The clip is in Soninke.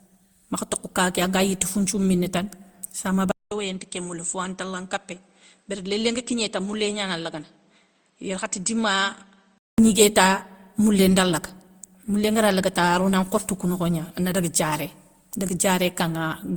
makh tokh ka ké anga yitou founthiou mini tane. samaba ntowoyé nti kémoula fowa ntala nkapéy. Béri lélé nga kigné ta moulé gnana lagana, yarkhate dimma agnigué ta moulé nda laga, moulé ngara laga ta a rona nkhotou kou nokho gna anadaga diaré, daga diaré kanŋa